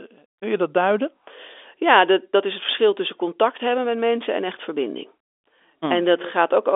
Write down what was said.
kun je dat duiden? Ja, dat, dat is het verschil tussen contact hebben met mensen en echt verbinding. Hmm. En dat gaat ook